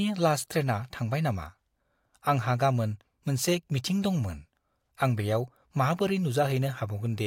Last ट्रेना थांबाय नामा? आंहा गामोन मोनसे मिटिं दंमोन। आं बेयाव माबोरै नुजाहैनो हाबावगोन दे?